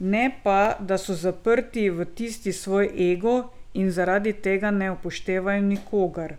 Ne pa, da so zaprti v tisti svoj ego in zaradi tega ne upoštevajo nikogar.